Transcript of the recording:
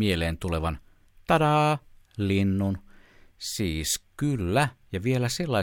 mieleen tulevan tadaa linnun. Siis kyllä, ja vielä sellaisen